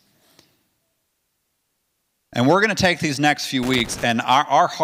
And we're going to take these next few weeks, and our, our